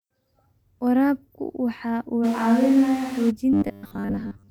Waraabku waxa uu caawiyaa xoojinta dhaqaalaha.